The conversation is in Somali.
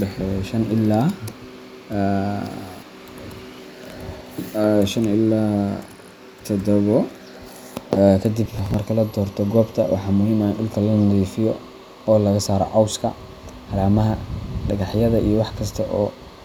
daxeeyoh Shan ila tadobo kadib marki ladiirtoh koobta waxa muhim aah dulka lanatheefeyohoo lagasaroh cowsaka calemaha dafaxyada iyo waxkastabo